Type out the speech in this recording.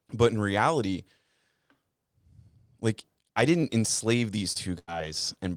But in reality, like I didn't enslave these two guys and